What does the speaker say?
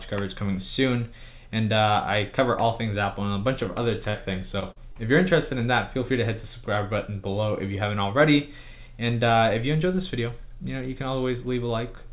coverage coming soon. And uh, I cover all things Apple and a bunch of other tech things. So if you're interested in that, feel free to hit the subscribe button below if you haven't already. And uh, if you enjoyed this video, you know, you can always leave a like